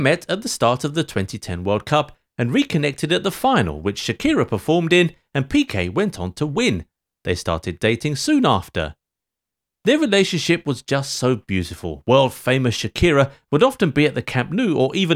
met at the start of the 2010 World Cup and reconnected at the final, which Shakira performed in and Piqué went on to win. They started dating soon after. Their relationship was just so beautiful. World famous Shakira would often be at the Camp Nou or even